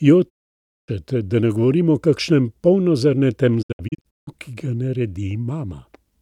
Jota ričet, da ne govorim o kakšnem polnozrnatem zavitku, ki ga naredi mama.